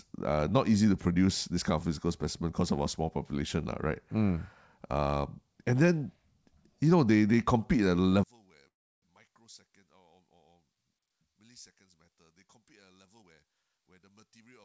uh, not easy to produce this kind of physical specimen because of our small population, hmm. uh, right? Mm. and then, you know, they, they compete at a level where microsecond or, or, or, milliseconds matter. They compete at a level where where the material of your swim